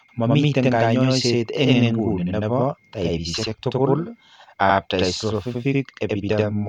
Momiten kanyoiseet eng nguni nebo taipisiek tugul ab dystrophic